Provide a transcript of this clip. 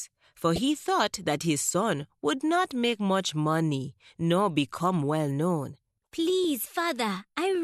for he thought that his son would not make much money nor become well known. Please, father, I